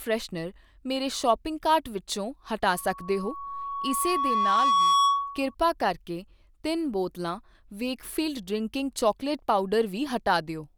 freshener ਮੇਰੇ shopping cart ਵਿੱਚੋਂ ਹਟਾ ਸਕਦੇ ਹੋ ਇਸ ਦੇ ਨਾਲ ਹੀ ਕਿਰਪਾ ਕਰਕੇ ਤਿੰਨ ਬੋਤਲਾਂ ਵੇਕਫ਼ੀਲਡ ਡ੍ਰਿੰਕਿੰਗ ਚੌਕਲੇਟ ਪਾਊਡਰ ਵੀ ਹਟਾ ਦਿਉI